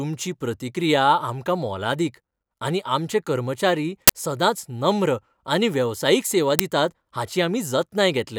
तुमची प्रतिक्रिया आमकां मोलादीक आनी आमचे कर्मचारी सदांच नम्र आनी वेवसायीक सेवा दितात हाची आमी जतनाय घेतले.